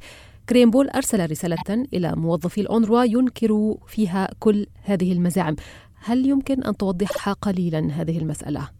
كريمبول أرسل رسالة إلى موظفي الأونروا ينكر فيها كل هذه المزاعم هل يمكن أن توضح قليلا هذه المسألة؟